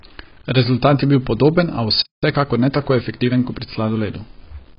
Rezultat je bil podoben, a vsekakor ne tako efektiven kot pri sladoledu.